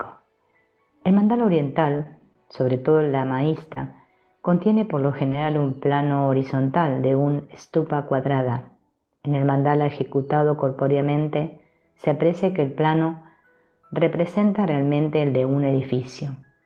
El mandala oriental, sobre todo la maísta, Contiene por lo general un plano horizontal de un estupa cuadrada. En el mandala ejecutado corpóreamente se aprecia que el plano representa realmente el de un edificio.